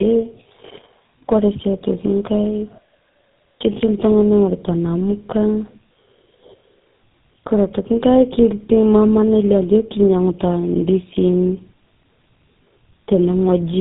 Kore sii aitokii nkaai ketii ltung'ana omiritaa namukaa. Kore aitokii nkaai ketii mamaa naileo ajoo ainyang'utaa ndisiin tene ng'ojii.